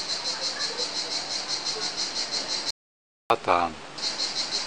Латан.